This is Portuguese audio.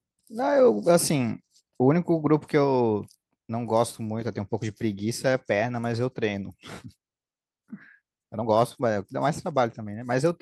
Não, eu, assim, o único grupo que eu não gosto muito, eu tenho um pouco de preguiça, é perna, mas eu treino. Eu não gosto, mas dá mais trabalho também, né? Mas eu